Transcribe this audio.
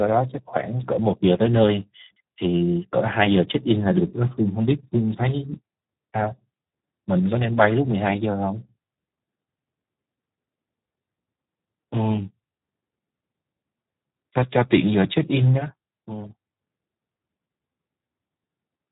vô đó chắc khoảng cỡ một giờ tới nơi thì cỡ 2 giờ check in là được đó Phương không biết Phương thấy sao mình có nên bay lúc 12 giờ không ừ cho cho tiện giờ check in đó ừ.